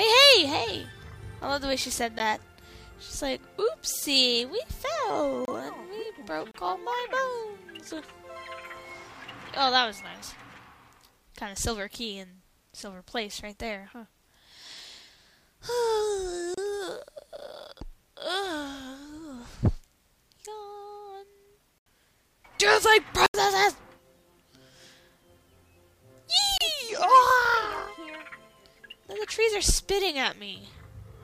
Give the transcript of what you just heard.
Hey, hey, hey! I love the way she said that. She's like, oopsie, we fell, and we broke all my bones. Oh, that was nice. Kind of silver key and silver place right there, huh? Yawn. Just like princesses! trees are spitting at me.